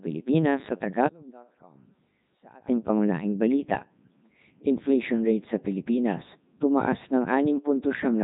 Pilipinas sa Tagalog.com. Sa ating pangunahing balita, inflation rate sa Pilipinas tumaas ng 6.7%.